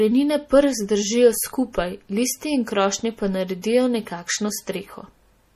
Korenine prst držijo skupaj, listi in krošnje pa naredijo nekakšno streho.